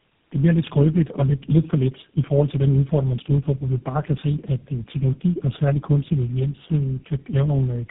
det bliver lidt skrøbeligt og lidt, lidt for lidt i forhold til den udfordring, man stod for, hvor vi bare kan se, at øh, teknologi og særlig kunstig intelligens øh, kan lave nogle øh,